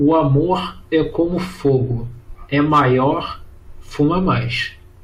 O amor é como fogo; É maior, fuma mais.